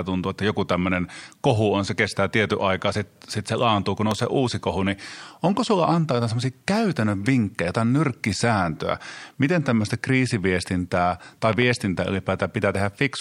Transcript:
tuntuu, että joku tämmöinen kohu on, se kestää tietyn aikaa, sitten sit se laantuu, kun nousee uusi kohu. Niin onko sulla antaa jotain semmoisia käytännön vinkkejä, jotain nyrkkisääntöä? Miten tämmöistä kriisiviestintää tai viestintää ylipäätään pitää tehdä fiksusti,